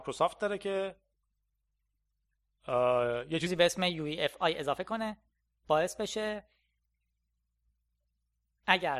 مایکروسافت داره که یه چیزی به اسم UEFI اضافه کنه باعث بشه اگر